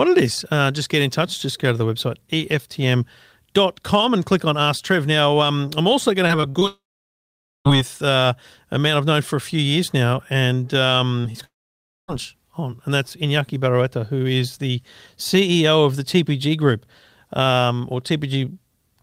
what it is. Uh, just get in touch. Just go to the website eftm.com and click on Ask Trev. Now, um, I'm also going to have a good with uh, a man I've known for a few years now, and um, he's got challenge on, and that's Iñaki Berroeta, who is the CEO of the TPG Group um, or TPG